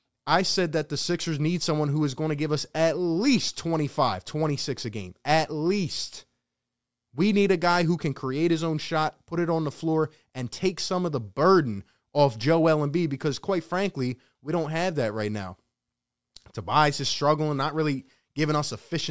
I said that the Sixers need someone who is going to give us at least 25, 26 a game. At least. We need a guy who can create his own shot, put it on the floor, and take some of the burden off Joel B. because, quite frankly, we don't have that right now. Tobias is struggling, not really giving us efficiency.